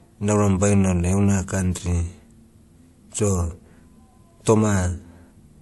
nauram bainala heuna kantri. So- toma,